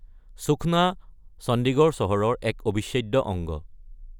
সুখনা চণ্ডীগড় চহৰৰ এক অবিচ্ছেদ্য অংগ।